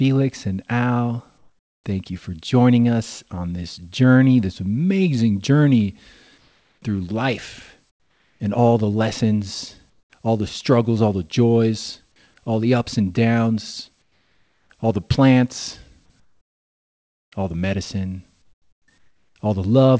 Felix and Al. Thank you for joining us on this journey, this amazing journey through life and all the lessons, all the struggles, all the joys, all the ups and downs, all the plants, all the medicine, all the love,